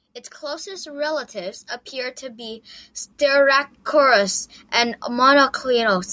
Its closest relatives appear to be "Styracosaurus" and "Monoclonius".